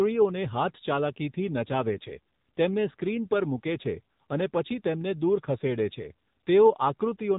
કઠપૂતળીઓને હાથચાલાકીથી નચાવે છે, તેમને સ્ક્રીન પર મૂકે છે અને પછી તેમને દૂર ખસેડે છે, તેઓ આકૃતિઓનો